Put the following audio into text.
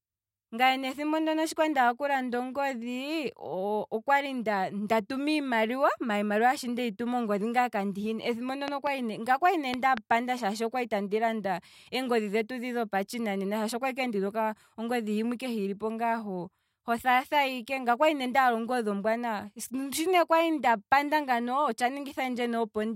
Ngaye ne ethimbo ndono shi kwali ndaala okulanda ongodhi, okwali nda tuma iimaliwa, maala iimaliwa shondeyi tuma ngaye ongodhi kandi hina, ethimbo ndono okwali ne, ngaye okwali ne ndapanda shaashi okwali tatu landa eengodhi dhino dhetu dhopa tshina nena shaashi okwali ike ndina ongodhi himwe hili po ngino ho thatha ike, nagye okwali ndaala ongodhi ombwaanawa. shi ne kwali nda panda ngano, otsha ningitha ndje opo ndi